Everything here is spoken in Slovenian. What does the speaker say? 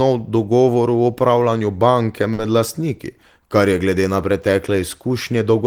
nov dogovor o upravljanju banke med lastniki, kar je glede na pretekle izkušnje